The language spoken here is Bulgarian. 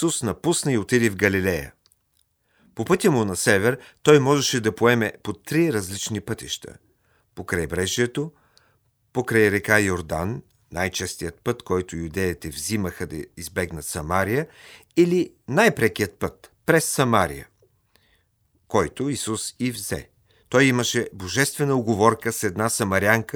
Исус напусна и отиде в Галилея. По пътя му на север той можеше да поеме по три различни пътища. Покрай брежието, покрай река Йордан, най-честият път, който юдеите взимаха да избегнат Самария, или най-прекият път, през Самария, който Исус и взе. Той имаше божествена оговорка с една самарянка